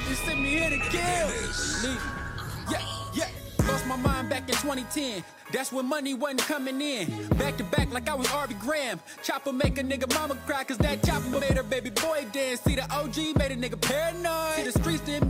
they sent me here to kill, believe me. Lost my mind back in 2010. That's when money wasn't coming in. Back to back like I was Aubrey Graham. Chopper make a nigga mama cry, cause that chopper made her baby boy dance. See the OG made a nigga paranoid. See the streets then